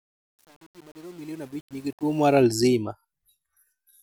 Gi e sani ji madirom milion 5 nigi tuwo mar Alzheimer.